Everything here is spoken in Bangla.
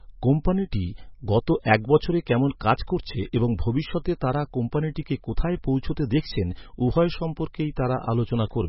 কোম্পানিটি গত এক বছরে কেমন কাজ করেছে এবং ভবিষ্যতে তাঁরা কোম্পানিটিকে কোথায় পৌঁছতে দেখছেন উভয় সম্পর্কেই তাঁরা আলোচনা